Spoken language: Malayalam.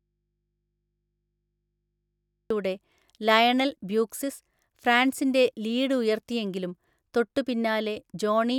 ലയണൽ ബ്യൂക്സിസ്, ഫ്രാൻസിൻ്റെ ലീഡ് ഉയർത്തിയെങ്കിലും തൊട്ടുപിന്നാലെ ജോണി